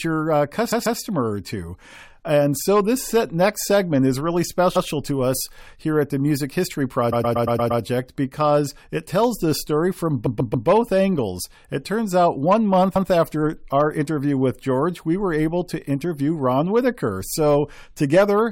future uh, customer or two. And so this set, next segment is really special to us here at the Music History Project because it tells this story from both angles. It turns out one month after our interview with George, we were able to interview Ron Whitaker. So together,